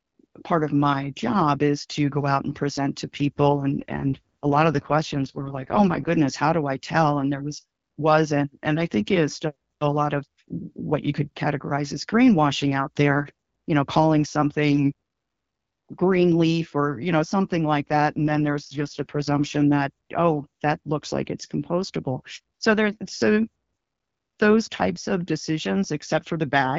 part of my job is to go out and present to people and and a lot of the questions were like, oh my goodness, how do I tell? And there was was and and I think is still a lot of what you could categorize as greenwashing out there you know, calling something green leaf or, you know, something like that. And then there's just a presumption that, oh, that looks like it's compostable. So there's, so those types of decisions, except for the bags,